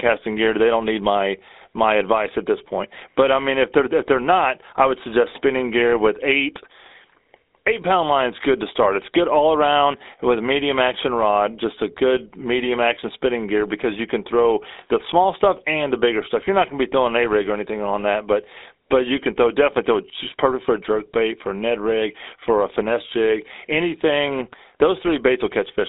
casting gear, they don't need my my advice at this point. But I mean, if they're if they're not, I would suggest spinning gear with eight eight pound line is good to start. It's good all around with medium action rod, just a good medium action spinning gear because you can throw the small stuff and the bigger stuff. You're not going to be throwing a rig or anything on that, but but you can throw definitely throw it's perfect for a jerk bait, for a Ned rig, for a finesse jig, anything. Those three baits will catch fish